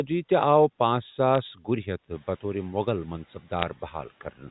تہِ آو پانژھ ساس گُرِ ہیتھ بطومُو٘غل منصَب دار بَحال کرنہٕ